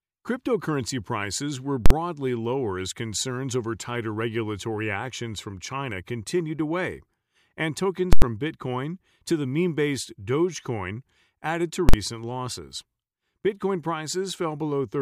Cryptocurrency prices were broadly lower as concerns over tighter regulatory actions from China continued to weigh, and tokens from Bitcoin to the meme based Dogecoin added to recent losses. Bitcoin prices fell below